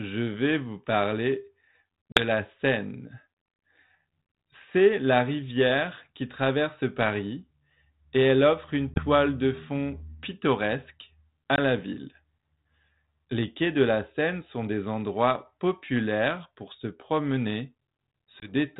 Je vais vous parler la Seine. C'est la rivière qui traverse Paris et elle offre une toile de fond pittoresque à la ville. Les quais de la Seine sont des endroits populaires pour se promener, se